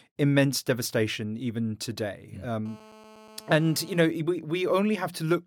immense devastation even today. Yeah. Hmm. Um, and you know we, we only have to look